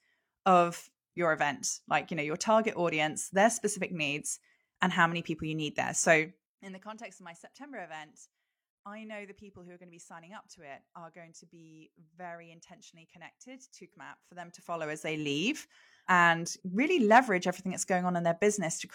of your event, like, you know, your target audience, their specific needs, and how many people you need there. So in the context of my September event, I know the people who are going to be signing up to it are going to be very intentionally connected to roadmap for them to follow as they leave and really leverage everything that's going on in their business to